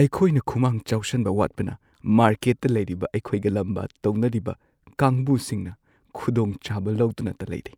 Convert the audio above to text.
ꯑꯩꯈꯣꯏꯅ ꯈꯨꯃꯥꯡ ꯆꯥꯎꯁꯟꯕ ꯋꯥꯠꯄꯅ ꯃꯥꯔꯀꯦꯠꯇ ꯂꯩꯔꯤꯕ ꯑꯩꯈꯣꯏꯒ ꯂꯥꯝꯕ ꯇꯧꯅꯔꯤꯕ ꯀꯥꯡꯕꯨꯁꯤꯡꯅ ꯈꯨꯗꯣꯡꯆꯥꯕ ꯂꯧꯗꯨꯅꯇ ꯂꯩꯔꯦ ꯫